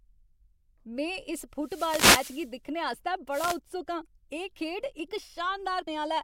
में इस football match गी दिक्खने आस्तै बड़ा उत्सुक आं! एह् खेढ इक शानदार होने आह्ला